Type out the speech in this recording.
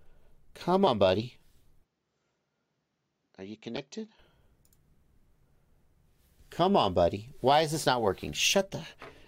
Come on, buddy. Are you connected? Come on, buddy. Why is this not working? Shut the